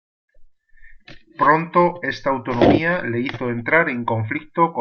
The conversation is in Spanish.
Pronto esta autonomía le hizo entrar en conflicto con